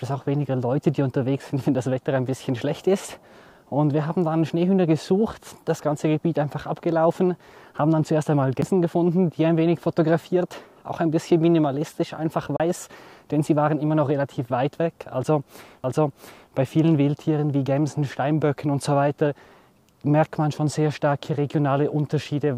es auch weniger Leute, die unterwegs sind, wenn das Wetter ein bisschen schlecht ist. Und wir haben dann Schneehühner gesucht, das ganze Gebiet einfach abgelaufen, haben dann zuerst einmal Gämsen gefunden, die ein wenig fotografiert, auch ein bisschen minimalistisch, einfach weiß, denn sie waren immer noch relativ weit weg. Also bei vielen Wildtieren wie Gämsen, Steinböcken und so weiter merkt man schon sehr starke regionale Unterschiede,